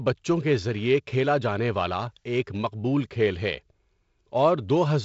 بچوں کے ذریعے کھیلا جانے والا ایک مقبول کھیل ہے اور دو